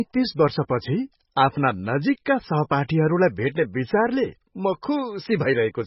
पैँतिस वर्षपछि आफ्ना नजिकका सहपाठीहरूलाई भेट्ने विचारले म खुसी भइरहेको